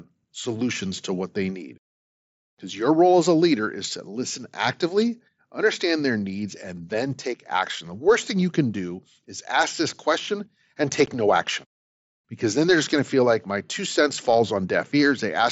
solutions to what they need? Because your role as a leader is to listen actively, understand their needs, and then take action. The worst thing you can do is ask this question and take no action because then they're just going to feel like my two cents falls on deaf ears. They ask